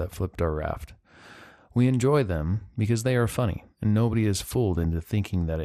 that flipped our raft. We enjoy them because they are funny, and nobody is fooled into thinking that it